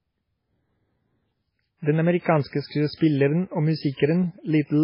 Den amerikanske skuespilleren og musikeren "Little"